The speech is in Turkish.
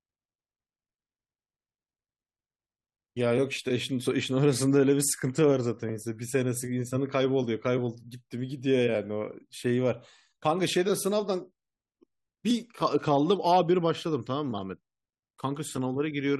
Ya yok işte işin, so- işin orasında öyle bir sıkıntı var zaten. İşte bir senesi insanı kayboluyor. Kaybol gitti mi gidiyor yani o şey var. Kanka şeyden sınavdan bir ka- kaldım a bir başladım tamam mı Ahmet? Kanka sınavlara giriyorum